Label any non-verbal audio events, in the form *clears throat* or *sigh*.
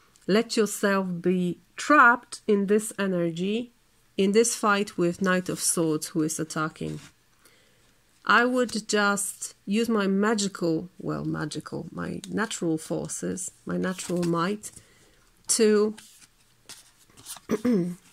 let yourself be trapped in this energy, in this fight with Knight of Swords who is attacking. I would just use my magical, well, magical, my natural forces, my natural might to *clears throat* to